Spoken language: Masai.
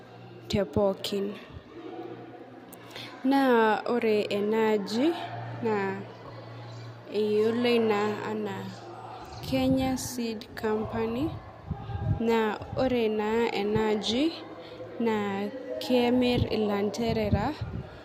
te pooki. Naa ore enaaji naa eyioloi naa enaa Kenya Seed Company, naa ore naa enaaji naa kemir lanterera